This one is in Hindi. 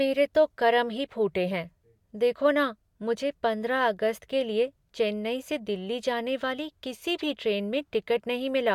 मेरे तो करम ही फूटे हैं, देखो न, मुझे पंद्रह अगस्त के लिए चेन्नई से दिल्ली जाने वाली किसी भी ट्रेन में टिकट नहीं मिला।